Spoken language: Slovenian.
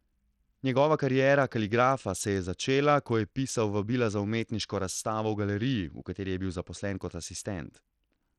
Njegova kariera kaligrafa se je začela, ko je pisal vabila za umetniško razstavo v galeriji, v kateri je bil zaposlen kot asistent.